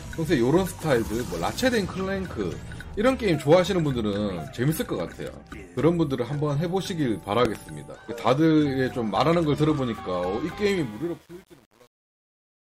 평소에 이런 스타일들 뭐 라체덴 클랭크 이런 게임 좋아하시는 분들은 재밌을 것 같아요. 그런 분들을 한번 해보시길 바라겠습니다. 그 다들좀 말하는 걸 들어보니까 어, 이 게임이 무료로 풀릴지는 몰랐다. 뭐 이런 반응들이